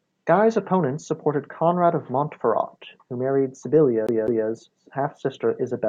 Guy's opponents supported Conrad of Montferrat who married Sybilla's half-sister, Isabella